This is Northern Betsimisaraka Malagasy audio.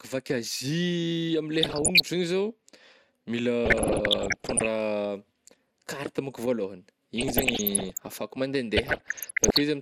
amakivaky Azia amin'le ahongotra zegny zao mila mitôndra carte manko voalôhany, igny zegny ahafahako mandendeha avy akeo zah